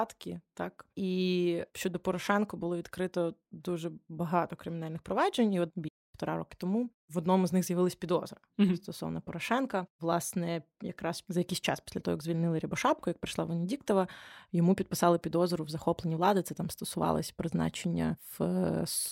посадки, так і щодо Порошенко було відкрито дуже багато кримінальних проваджень. І от більше півтора роки тому в одному з них з'явились підозри mm-hmm. стосовно Порошенка. Власне, якраз за якийсь час після того, як звільнили Рябошапку, як прийшла Венедіктова, йому підписали підозру в захопленні влади. Це там стосувалось призначення в е,